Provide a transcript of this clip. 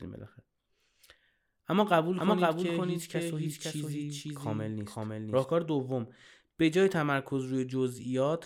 بودیم بالاخره اما قبول کنید که هیچ کس و هیچ چیزی کامل نیست راهکار دوم به جای تمرکز روی جزئیات